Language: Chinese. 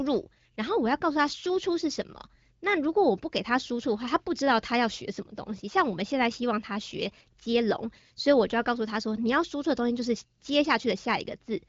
入，然后我要告诉他输出是什么。那如果我不给他输出的话，他不知道他要学什么东西。像我们现在希望他学接龙，所以我就要告诉他说，你要输出的东西就是接下去的下一个字。